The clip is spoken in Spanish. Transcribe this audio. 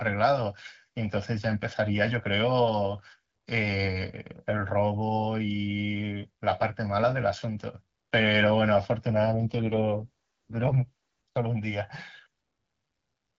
arreglado? Y entonces ya empezaría, yo creo, eh, el robo y la parte mala del asunto. Pero bueno, afortunadamente duró, duró solo un día.